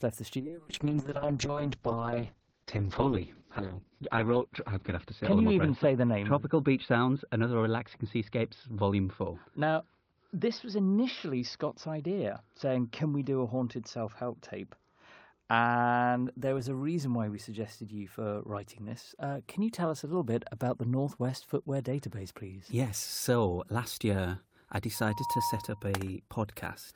left the studio, which means that I'm joined by Tim Foley. Hello. I wrote. I'm going to have to say. Can you even breath. say the name? Tropical Beach Sounds and Other Relaxing Seascapes, Volume Four. Now, this was initially Scott's idea, saying, "Can we do a haunted self-help tape?" And there was a reason why we suggested you for writing this. Uh, can you tell us a little bit about the Northwest Footwear Database, please? Yes. So last year, I decided to set up a podcast,